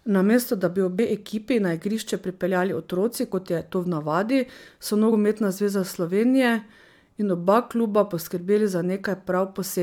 Namesto da bi obe ekipi na igrišče pripeljali otroci, kot je to v navadi, so Nogometna zveza Slovenije in oba kluba poskrbeli za nekaj prav